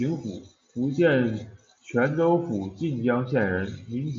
儆甫，福建泉州府晋江县人，民